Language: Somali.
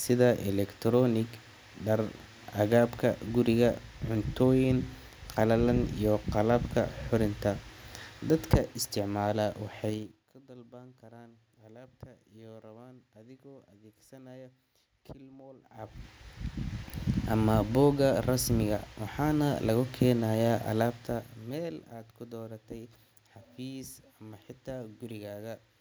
sida elektaroonig, dhar, agabka guriga, cuntooyin qallalan iyo qalabka qurxinta. Dadka isticmaala waxay ku dalban karaan alaabta ay rabaan adigoo adeegsanaya Kilimall app ama bogga rasmiga ah, waxaana lagu keenayaa alaabta meel aad ku dooratay, xafiis ama xitaa gurigaaga.